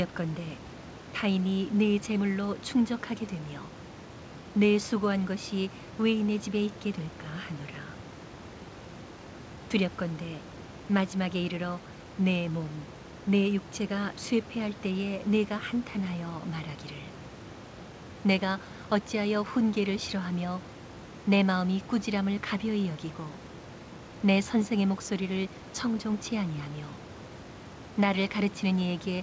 두렵건대 타인이 내 재물로 충족하게 되며 내 수고한 것이 외인의 집에 있게 될까 하노라. 두렵건대 마지막에 이르러 내 몸, 내 육체가 쇠폐할 때에 내가 한탄하여 말하기를 내가 어찌하여 훈계를 싫어하며 내 마음이 꾸지람을 가벼이 여기고 내 선생의 목소리를 청종치 아니하며 나를 가르치는 이에게